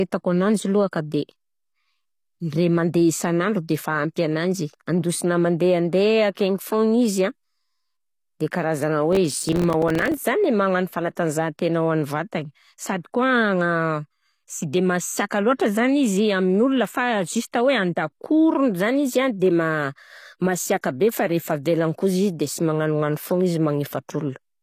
ananjy alohaka de indre mandeha isanandro de efa ampy ananjy, andosina mandehandeha akegny foana izy an, de karazagna hoe gym ho ananjy zany le magnano fanantanjahan-tegna ho an'ny vatagny, sady koagna sy de masiaka loatra zany izy amin'ol fa zista hoe an-dakorony zany izy an de ma- masiaka be fa rehefa avelany kosa izy de sy magnanognano foana izy magnefatr'olo.